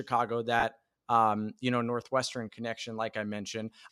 Chicago, that, um, you know, Northwestern connection, like I mentioned. I